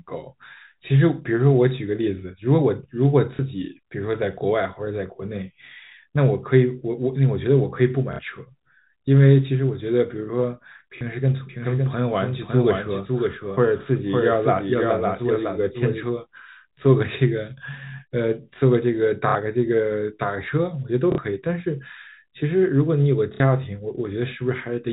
高。其实，比如说我举个例子，如果我如果自己，比如说在国外或者在国内，那我可以，我我那我觉得我可以不买车，因为其实我觉得，比如说平时跟跟朋友玩去租个车，或者自己要懒要懒得坐这个天车，坐个这个呃坐个这个打个这个打个车，我觉得都可以。但是其实如果你有个家庭，我我觉得是不是还是得